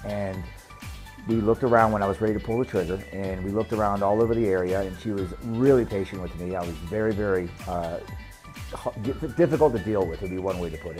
and we looked around when I was ready to pull the trigger, and we looked around all over the area, and she was really patient with me. I was very, very uh, difficult to deal with, would be one way to put